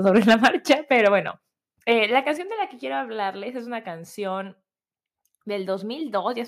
sobre la marcha, pero bueno. Eh, la canción de la que quiero hablarles es una canción del 2002, ya es